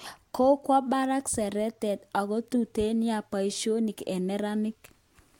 Kokwo barak seretet ako tuten nia boisionik eng neranik